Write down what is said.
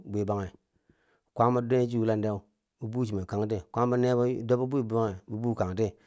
bwe bage kwaama dwen nee chi yulande bo bu chinen kangti kwaama nee dobbo fo bwi banghe bi bukangti